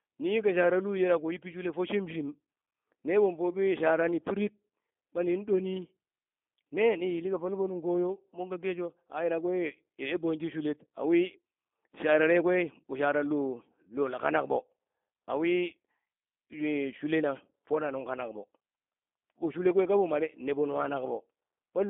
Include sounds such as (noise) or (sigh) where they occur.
niyi ka shara lul yelako ti pi shulet fo shim shim ne ɓon kobi sharani pirip ɓa nin ɗoni ne ni yilka foleɓo nuŋ koyo mon ka gesho a yirakwe ye, ye ɗeɓon ti shulet awi sharare kwe ɓo shara lo, lola kanak ɓo, awi (hesitation) shulena fona nung kanak ɓo bm shule kwe kaɓo mare neɓo nungha nak ɓo ɓa